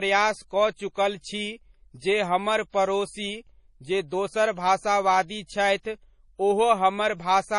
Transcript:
प्रयास कऽ चुकल छी जे हमर पड़ोसी, जे दोसर भाषावादी छथि ओहो हमर भाषाकेँ